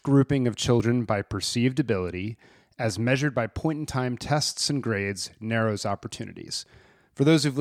grouping of children by perceived ability, as measured by point in time tests and grades, narrows opportunities. For those who've